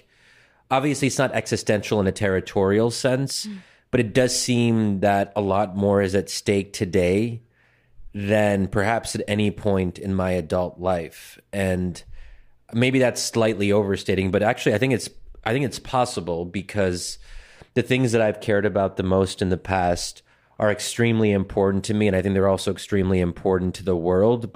obviously it's not existential in a territorial sense, mm. but it does seem that a lot more is at stake today than perhaps at any point in my adult life. And maybe that's slightly overstating, but actually I think it's I think it's possible because the things that I've cared about the most in the past are extremely important to me and i think they're also extremely important to the world